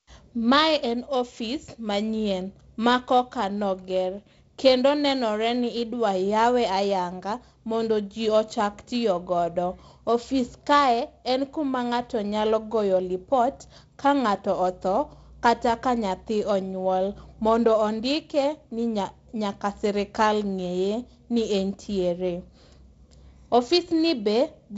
Mae en office manyien, ma koka ne oger. Kendo nenore ni idwa yawe ayanga mondo ji ochak tiyo godo. Office kae en kuma ngáto nyalo goye lipot ka ngáto otho kata ka nyathi onywol, mondo ondike ni nyaka sirkal ngéye ni entiere. Office ni be